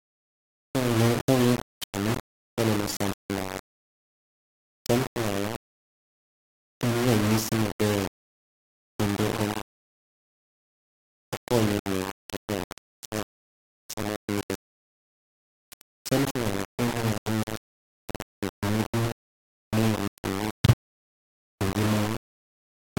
Kang'iyo picha ni, taneno sunflower. Sunflower en ranyisi maber kendo en okonyo e gweng' kata e alwora sana ma sama opidhe, sunflower konyowa ahinya e loso modhi mwanyalo tiyogo e ngimawa